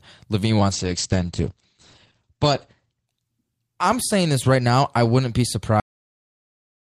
LaVine wants to extend to. But I'm saying this right now. I wouldn't be surprised.